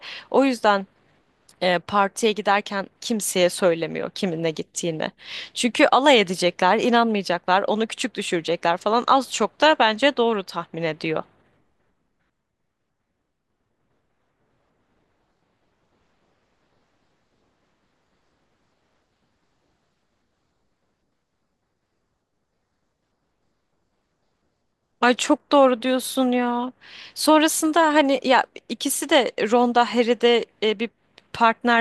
O yüzden e, partiye giderken kimseye söylemiyor kiminle gittiğini. Çünkü alay edecekler, inanmayacaklar, onu küçük düşürecekler falan az çok da bence doğru tahmin ediyor. Ay çok doğru diyorsun ya. Sonrasında hani ya ikisi de Ron'da Harry'de e, bir partner